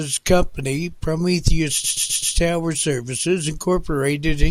company, Prometheus Tower Services, Incorporated in